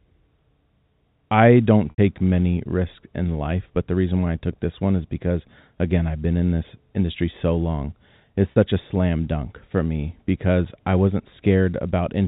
I don't take many risks in life, but the reason why I took this one is because again, I've been in this industry so long. It's such a slam dunk for me because I wasn't scared about